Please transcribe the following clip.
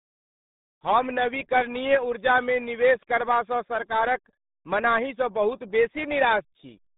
हम नवीकरणीय ऊर्जामे निवेश करबासँ सरकारक मनाहीसँ बहुत बेसी निराश छी।